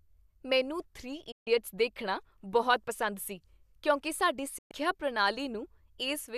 ਮੈਨੂੰ "three idiots" ਦੇਖਣਾ ਬਹੁਤ ਪਸੰਦ ਸੀ ਕਿਉਂਕਿ ਸਾਡੀ ਸਿੱਖਿਆ ਪ੍ਰਣਾਲੀ ਨੂੰ ਇਸ